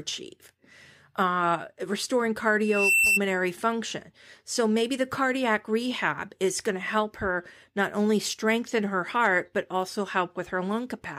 achieve? Uh, restoring cardiopulmonary function. So maybe the cardiac rehab is going to help her not only strengthen her heart, but also help with her lung